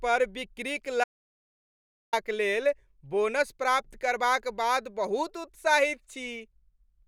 पर बिक्रीक लक्ष्य करबाक लेल बोनस प्राप्त करबाक बाद बहुत उत्साहित छी।